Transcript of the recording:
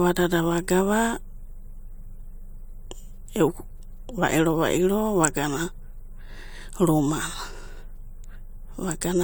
gavadada vagava e'u, va'ero vairo vagana rumana, vagana